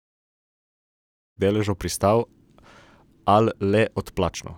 Mramor bi na prenos obeh deležev pristal, al le odplačno.